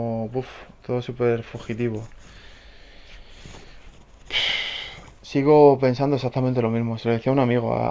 como, uff, todo súper fugitivo. Sigo pensando exactamente lo mismo. Se lo decía a un amigo,